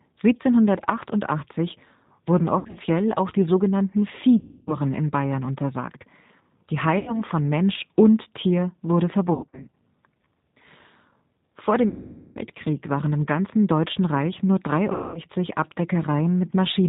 1788 wurden offiziell auch die sogenannten Viehkuren in Bayern untersagt. Die Heilung von Mensch und Tier wurde verboten. Vor dem Weltkrieg waren im ganzen Deutschen Reich nur 63 Abdeckereien mit Maschinen